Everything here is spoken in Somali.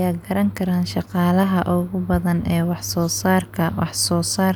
ayaa garan kara shaqaalaha ugu badan ee wax soo saarka wax soo saarka